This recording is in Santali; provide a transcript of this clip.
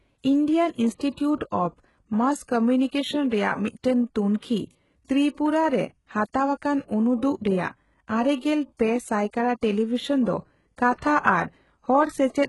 Indian institute of mass communication ᱨᱮᱭᱟᱜ ᱢᱤᱫᱴᱮᱱ ᱛᱩᱝᱠᱷᱤ, ᱛᱤᱨᱤᱯᱩᱨᱟ ᱨᱮ ᱦᱟᱛᱟᱣ ᱟᱠᱟᱱ ᱩᱱᱩᱫᱩᱜᱠᱚ ᱨᱮᱭᱟᱜ ᱟᱨᱮᱜᱮᱞ ᱯᱮ ᱥᱟᱭᱠᱟᱲᱟ ᱴᱮᱞᱤᱵᱷᱤᱥᱚᱱ ᱫᱚ ᱠᱟᱛᱷᱟ ᱟᱨ ᱦᱚᱲᱥᱮᱪᱮᱫ